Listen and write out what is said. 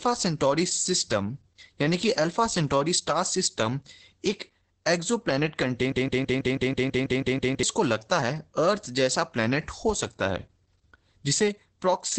Centauri system यानी कि Alpha Centauri star system एक एक्जो प्लानट कंटेन को लगता है अर्थ जैसा प्लेनेट हो सकता है जिसे प्रॉक्सिमा